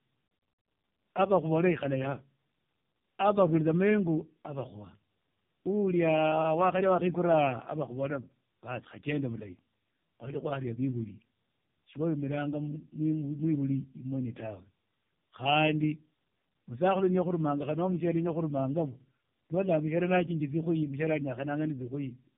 aah bakhubole ikhala yha aah barwitsa mengu aah bakhuha o- ouriaaaa wakharia wakhekhurhaaa aaah wakhubole kha chende bulahi kwali khwalia beburi tsikhwaymiranga mwburi imoni tawe khandi msakhulu ni wa khurumanga anoho muhsiere ni wakhurumanga nola mushiere naginji tsikhoi nanyakhananga ne tsikhoi